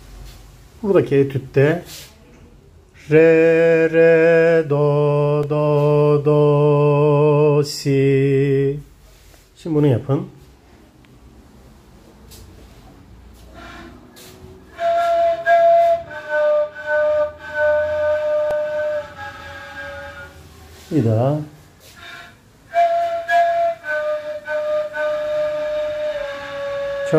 Buradaki etütte re re do do do si. Şimdi bunu yapın. Bir daha.